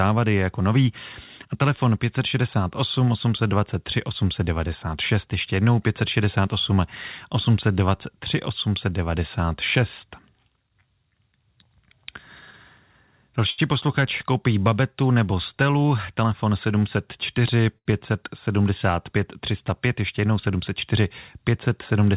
závady je jako nový. A telefon 568 823 896, ještě jednou 568 823 896. Další posluchač koupí Babetu nebo Stelu, telefon 704 575 305, ještě jednou 704 575